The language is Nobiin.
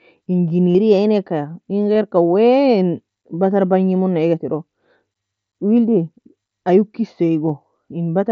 en giniri ya enka waen bater bangimo na eagoWildi aye ukis eago en